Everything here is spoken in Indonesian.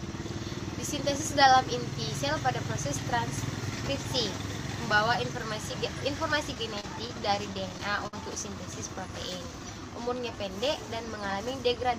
Sintesis dalam inti sel pada proses transkripsi membawa informasi informasi genetik dari DNA untuk sintesis protein. Umurnya pendek dan mengalami